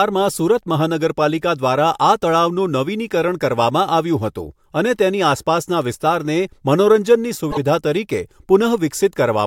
બારમાં સુરત મહાનગરપાલિકા દ્વારા આ તળાવનું નવીનીકરણ કરવામાં આવ્યું હતું અને તેની આસપાસના વિસ્તારને મનોરંજનની સુવિધા તરીકે પુનઃવિકસિત કરવામાં